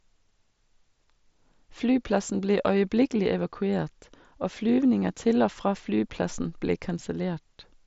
Flyplassen ble øyeblikkelig evakuert, og flyvninger til og fra flyplassen ble kansellert.